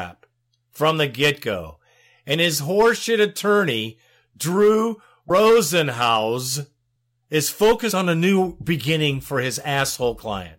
from the get go. And his horseshit attorney, Drew Rosenhaus, is focused on a new beginning for his asshole client.